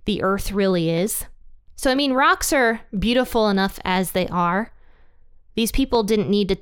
the earth really is. So, I mean, rocks are beautiful enough as they are. These people didn't need to